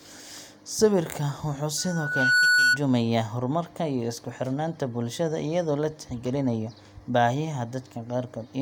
Sawirka wuxuu sidoo kale ka tarjumayaa horumarka iyo isku xirnaanta bulshada, iyadoo la tixgelinayo baahiyaha dadka qaarkood.